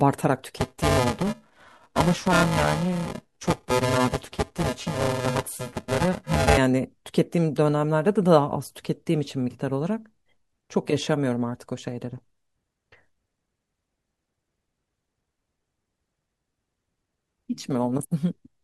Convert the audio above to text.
abartarak tükettiğim oldu. Ama şu an yani çok böyle nadir tükettiğim için o rahatsızlıkları hem de yani tükettiğim dönemlerde de daha az tükettiğim için miktar olarak çok yaşamıyorum artık o şeyleri. Hiç mi olmasın?